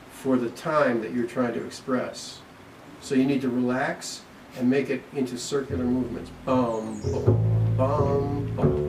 for the time that you're trying to express. So you need to relax and make it into circular movements. Bum, bum, bum, bum.